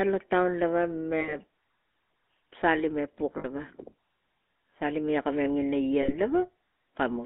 ima lo taun lava salim e puk lava, salim mi komom tang ina ien lava